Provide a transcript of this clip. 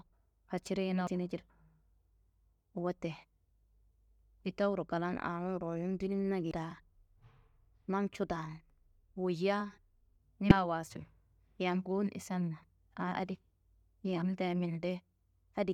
facirina ruwutina jir. Wote kitawuro klan anun ruwunum dunimina daa namcu daan, woyiya ni bawaso yam ngowon isanna aa adi yamndea minde adi